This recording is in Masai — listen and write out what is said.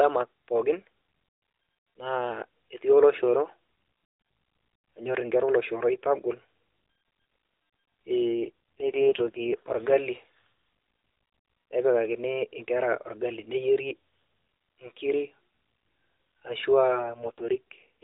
endama naa etii oloshoro, enyor nkera nkera oloshoro oitagol netii aitoki orgali, nepikakini nkera orgali neyieri nkirik ashu motorik amu